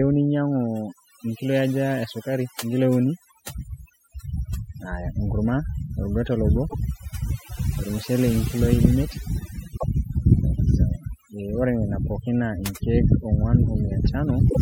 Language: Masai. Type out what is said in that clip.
ninyang'u inkiloi aja esukari? Inkiloi uni? Aya, enkurma orgotol obo? ormushele inkiloi imie? Sawasawa. Ee, ore nena pookin naa inkeek ong'uan o mia tano